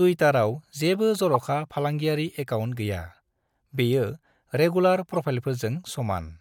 टुइटाराव जेबो जर'खा फालांगियारि एकाअन्ट गैया। बेयो रेगुलार प्रोफाइलफोरजों समान।